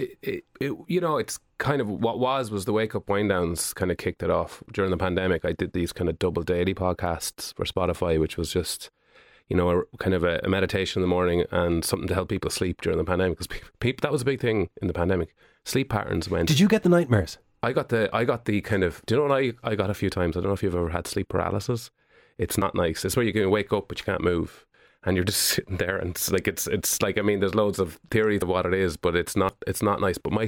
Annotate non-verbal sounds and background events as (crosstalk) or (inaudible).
it, it, it, you know, it's kind of what was was the wake up wind downs kind of kicked it off during the pandemic. I did these kind of double daily podcasts for Spotify, which was just, you know, a kind of a, a meditation in the morning and something to help people sleep during the pandemic. Because people, that was a big thing in the pandemic. Sleep patterns went. Did you get the nightmares? I got the I got the kind of do you know what I, I got a few times. I don't know if you've ever had sleep paralysis. It's not nice. It's where you can wake up but you can't move and you're (laughs) just sitting there and it's like it's it's like I mean there's loads of theories of what it is, but it's not it's not nice. But my